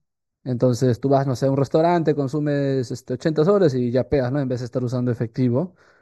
Entonces tú vas, no sé, a un restaurante, consumes este, 80 soles y ya pegas, ¿no? En vez de estar usando efectivo.